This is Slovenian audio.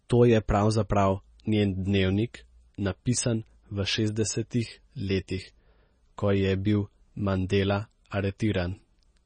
To je pravzaprav njen dnevnik, napisan v šestdesetih letih, ko je bil Mandela aretiran.